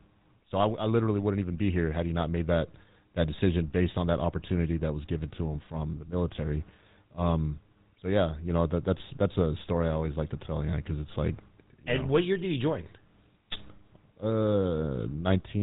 so I, I literally wouldn't even be here had he not made that that decision based on that opportunity that was given to him from the military. Um, so yeah, you know that that's that's a story I always like to tell. Yeah, because it's like. And know. what year did he join? Uh,